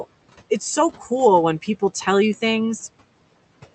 it's so cool when people tell you things.